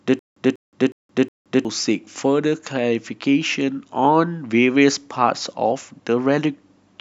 seek further clarification on various parts of the